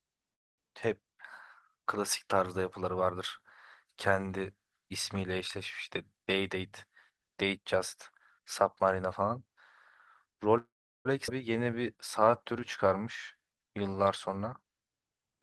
hep klasik tarzda yapıları vardır. Kendi ismiyle eşleşmiş işte Day-Date, Just, Submarina falan. Rolex abi yeni bir saat türü çıkarmış yıllar sonra.